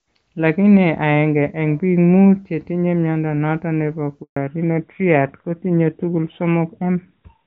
Lakini aenge en biik muut chetinye mnyondo noton nebo Currarino triad kotinye tugul somok em